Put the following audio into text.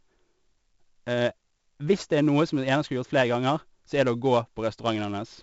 Hvis det er noe som jeg gjerne skulle gjort flere ganger, så er det å gå på restauranten hans.